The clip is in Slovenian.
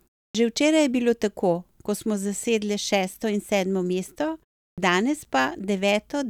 Že včeraj je bilo tako, ko smo zasedle šesto in sedmo mesto, danes pa deveto,